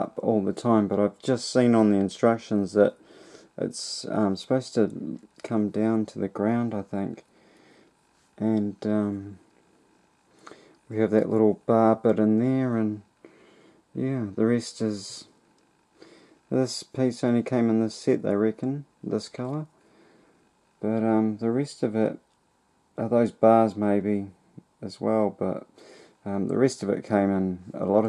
all the time, but I've just seen on the instructions that it's um, supposed to come down to the ground, I think. And um, we have that little bar bit in there, and yeah, the rest is. This piece only came in this set, they reckon, this colour. But um, the rest of it are uh, those bars, maybe, as well. But um, the rest of it came in a lot of